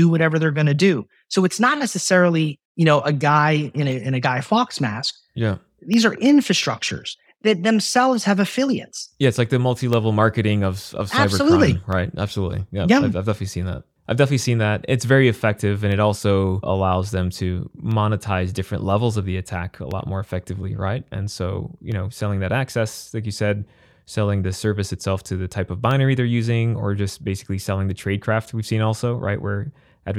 whatever they're going to do. So it's not necessarily, you know, a guy in a, in a Guy Fawkes mask. Yeah. These are infrastructures that themselves have affiliates. Yeah, it's like the multi-level marketing of of cybercrime, right? Absolutely. Yeah, yeah. I've, I've, definitely seen that. I've definitely seen that. It's very effective and it also allows them to monetize different levels of the attack a lot more effectively, right? And so, you know, selling that access, like you said, selling the service itself to the type of binary they're using, or just basically selling the tradecraft we've seen also, right? Where